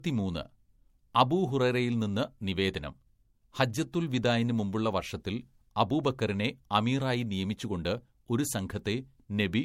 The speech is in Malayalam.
അമ്പത്തിമൂന്ന്, അബൂഹുറൈറയിൽനിന്ന് നിവേദനം, ‘ഹജ്ജത്തുൽ വിദാഇന് മുമ്പുളള വർഷത്തിൽ അബൂബക്കറിനെ അമീറായി നിയമിച്ചുകൊണ്ട് ഒരു സംഘത്തെ നബി